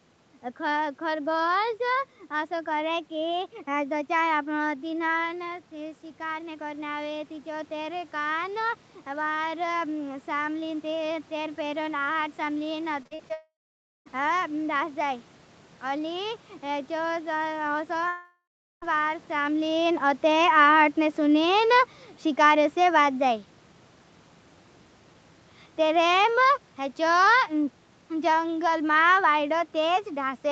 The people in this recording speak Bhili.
खीर्ऄोर्ज, असो कोर रे। कि चोल आपना ढीडान सिकार शारवाल डर खोरने आवेती। चो तेरे कान बाड, या औम साम्लीन तेर आहइट साम्लीन उते चो। ढेखी हुआ सय बाद सामलीन, असे। सुनेर, सिकारसे बादजाई तेरेम जंगल मा वाईडो तेज़ ढासे।